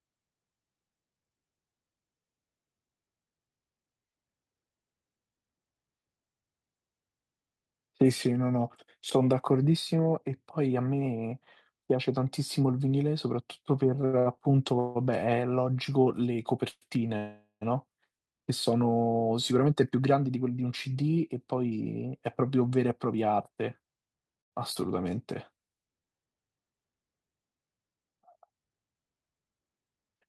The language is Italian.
Sì, sì, no, no, sono d'accordissimo e poi a me piace tantissimo il vinile, soprattutto per appunto, vabbè, è logico le copertine, no? Che sono sicuramente più grandi di quelle di un CD e poi è proprio vera e propria arte, assolutamente.